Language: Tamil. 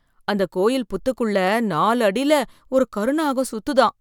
அந்த கோயில் புத்துக்குள்ள நாலு அடில ஒரு கரு நாகம் சுத்துதாம்.